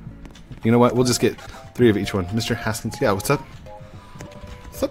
you know what? We'll just get three of each one. Mr. Haskins. Yeah, what's up? What's up?